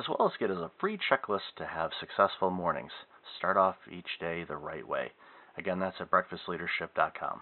well as get a free checklist to have successful mornings. Start off each day the right way. Again, that's at breakfastleadership.com.